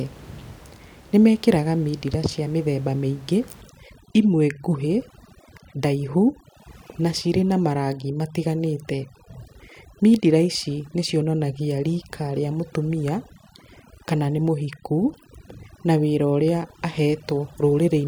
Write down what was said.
nĩmekĩraga mindira cia mĩthemba mĩingĩ imwe ngũhĩ, ndaihu na cirĩ na marangi matiganĩtĩ, mindira ici nĩcionanagia rika rĩa mũtumia kana nĩmũhiku na wĩra ũrĩa ahetwo rũrĩrĩinĩ